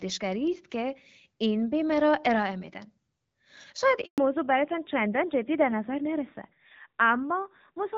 گردشگری است که این بیمه را ارائه میدن شاید موضوع برایتان چندان جدی در نظر نرسه اما